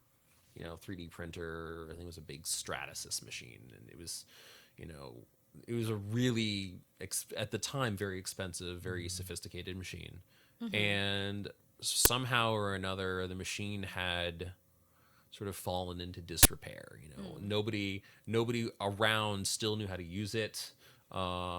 you know, three D printer. I think it was a big Stratasys machine, and it was, you know, it was a really ex- at the time very expensive, very mm-hmm. sophisticated machine, mm-hmm. and somehow or another the machine had sort of fallen into disrepair you know mm. nobody nobody around still knew how to use it um